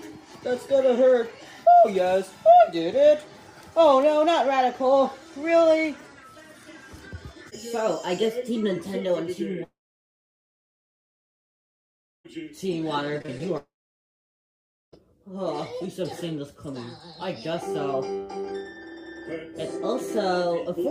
that's gonna hurt. Oh yes, I did it. Oh no, not radical. Really? So, I guess Team Nintendo and Team Team Water, but you are Oh, we should have seen this coming. I guess so. And also,